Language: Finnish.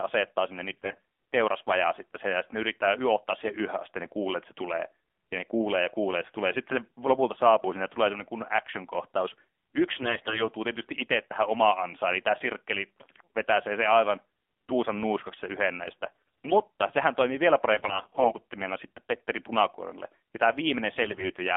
asettaa sinne niiden teurasvajaa sitten se, ja sitten ne yrittää yöottaa siihen yhä, sitten ne kuulee, että se tulee, ja ne kuulee ja kuulee, että se tulee. Sitten se lopulta saapuu sinne, tulee semmoinen kunnon action-kohtaus. Yksi näistä joutuu tietysti itse tähän omaan ansaan, eli tämä sirkkeli vetää se, se aivan tuusan nuuskaksi se yhden näistä. Mutta sehän toimii vielä parempana houkuttimena sitten Petteri Punakuorelle. Ja tämä viimeinen selviytyjä